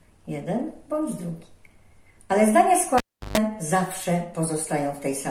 Jeden bądź drugi. Ale zdania składowe zawsze pozostają w tej